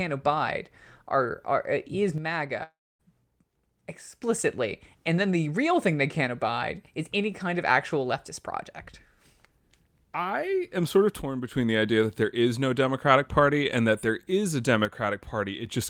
abide are, are is MAGA explicitly. And then the real thing they can't abide is any kind of actual leftist project. I am sort of torn between the idea that there is no Democratic Party and that there is a Democratic Party. It just